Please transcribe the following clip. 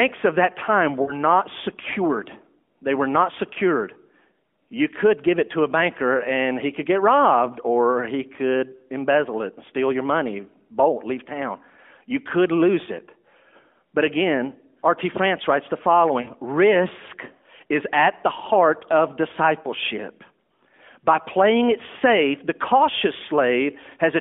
Banks of that time were not secured. They were not secured. You could give it to a banker and he could get robbed, or he could embezzle it and steal your money, bolt, leave town. You could lose it. But again, R.T. France writes the following Risk is at the heart of discipleship. By playing it safe, the cautious slave has